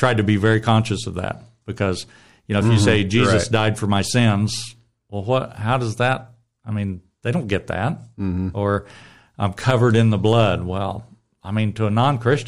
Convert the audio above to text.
tried to be very conscious of that because, you know, if you mm-hmm, say Jesus right. died for my sins, well, what, how does that, I mean, they don't get that. Mm-hmm. Or I'm covered in the blood. Well, I mean, to a non Christian,